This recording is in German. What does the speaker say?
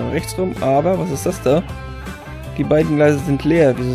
rechts rum. Aber, was ist das da? Die beiden Gleise sind leer. Wieso